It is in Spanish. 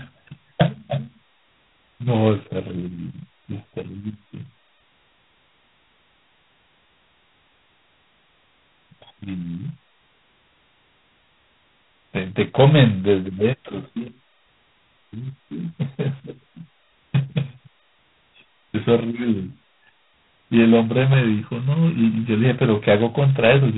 No, es terrible, es terrible. Sí. Te, te comen desde dentro, sí. sí, sí. Es horrible. Y el hombre me dijo, no, y yo le dije, pero ¿qué hago contra eso?